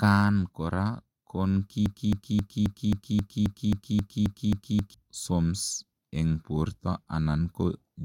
Atkaan koraa konkiit kiromosoms eng portoo anan ko